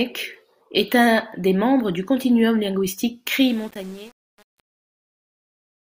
est un des membres du continuum linguistique cri-montagnais-naskapi.